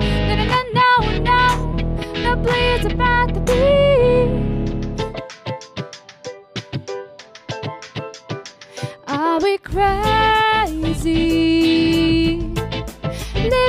No, no, no, no, no, no place I'd rather be. Are we crazy?